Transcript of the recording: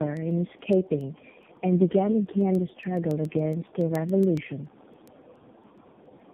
in escaping, and began again the struggle against the Revolution.